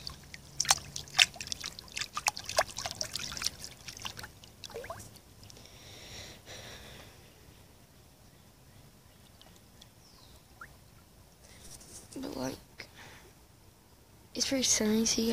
But like... It's very sunny, so you